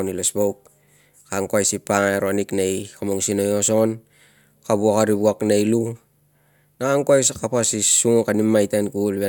iles vuak ka angkuai nei kamung sinong i osongo ka vuak ari vuak i nei lu na ka ang kuai si sunguk ni maiten kuvul ve